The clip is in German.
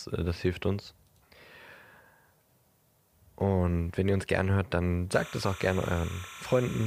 äh, das hilft uns. Und wenn ihr uns gern hört, dann sagt es auch gerne euren Freunden